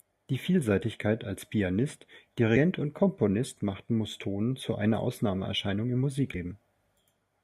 Die Vielseitigkeit als Pianist, Dirigent und Komponist macht Mustonen zu einer Ausnahmeerscheinung im Musikleben.